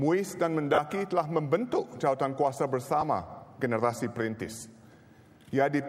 MUIS dan MENDAKI telah membentuk jawatan kuasa bersama generasi perintis. Ia